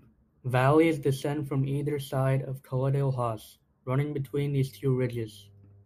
Valleys descend from either side of Coledale Hause, running between these two ridges.